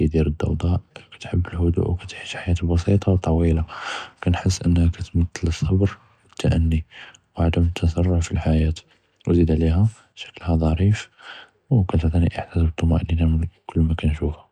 דִיר דוּדָּאז, ו כִּתִעַיּש חַיַאת בסיטה ו טְווִילָה, ו כִּנחַס כִּנּהוּ מֻתַמֵל אלסַבּר, ו אלתַעֻנִי ו עֻדום אלתַסָרְע פִי אלחַיַאת, ו זִיד עָלֵיהּוּ שֻכּלּוּ דְרִיף ו כִּתְעְטִיני אחְסָאס בּאלטִמְאַנִינָה מןין כִּנשּׁוּף.